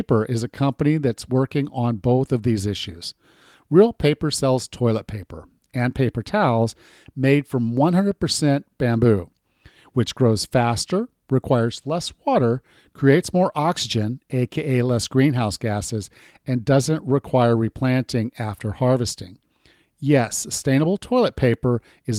is a company that's working on both of these issues. Reel Paper sells toilet paper and paper towels made from 100% bamboo, which grows faster, requires less water, creates more oxygen, aka less greenhouse gases, and doesn't require replanting after harvesting. Yes, sustainable toilet paper is